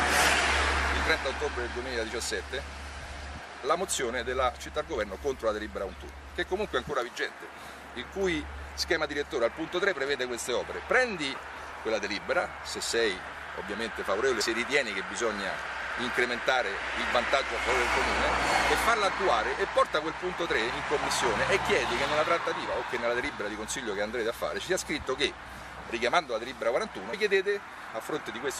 il 30 ottobre del 2017 la mozione della città al governo contro la delibera 41, che comunque è ancora vigente, il cui schema direttore al punto 3 prevede queste opere. Prendi quella delibera, se sei ovviamente favorevole se ritieni che bisogna incrementare il vantaggio a favore del comune e farla attuare e porta quel punto 3 in commissione e chiedi che nella trattativa o che nella delibera di consiglio che andrete a fare ci sia scritto che richiamando la delibera 41, chiedete, a fronte di questo